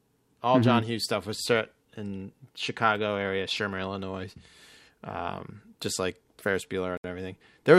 all mm-hmm. John Hughes stuff was set in Chicago area, Shermer, Illinois, um, just like Ferris Bueller and everything. There